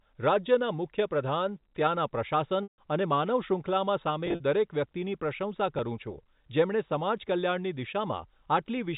રાજ્યના મુખ્યપ્રધાન, ત્યાંના પ્રશાસન અને માનવ શ્રૃંખલામાં સામેલ દરેક વ્યક્તિની પ્રશંસા કરું છું જેમણે સમાજ કલ્યાણની દિશામાં આટલી